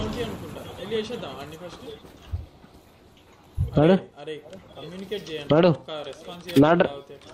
అనుకుంటా వెళ్ళి వేసేద్దాం ఫస్ట్ నడు నడు నడు